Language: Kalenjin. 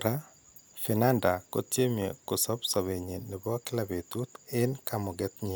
koraa , Fernanda kotyeme kosoob sobeenyin nebo kila betut en kamuget